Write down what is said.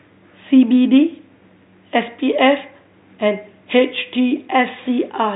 C B D S P F and H T S C I